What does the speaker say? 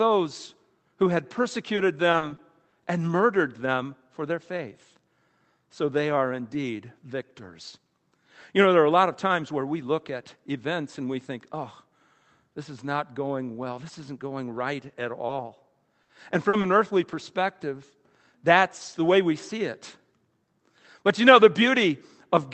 those who had persecuted them and murdered them for their faith. So they are indeed victors. You know, there are a lot of times where we look at events and we think, oh, this is not going well. This isn't going right at all. And from an earthly perspective, that's the way we see it. But you know, the beauty of